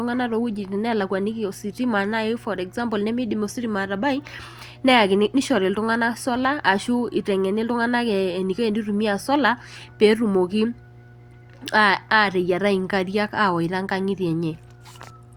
towuejitin nelakuaniki ositima naaji for example naidim ositima atabai neyakin nishori iltung'anak solar ashu iteng'eni iltung'anak eh eninko enitumia solar petumoki aa ateyiatai inkariak awaita inkang'itie enye.